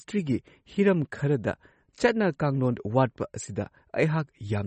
ꯏꯟꯗꯁꯇ꯭ꯔꯤꯒꯤ ꯍꯤꯔꯝ ꯈꯔꯗ ꯆꯠꯅ-ꯀꯥꯡꯂꯣꯟ ꯋꯥꯠꯄ ꯑꯁꯤꯗ ꯑꯩꯍꯥꯛ ꯌꯥꯝꯅ